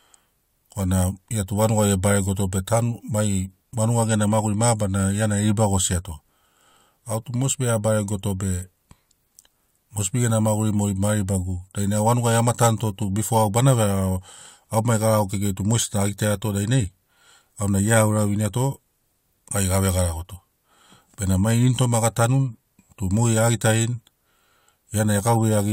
Korana gita tu vagunai e baregoto be tanu mai vanuga gena maguri mabarari gia e riba gosiato. Au tu mosbi ai a baregoto be mosbi magurina mogeri mogo ma ribagu dainai au vanugai ama tanu to tu bifo au bana vegarago au mai garagogu kekei tu mogesina a gitaia to dainai au na gia a uraviniato gai ga vegaragoto benamo gai ini toma gatanuni tu mogeri a gitarini gia na e gauvei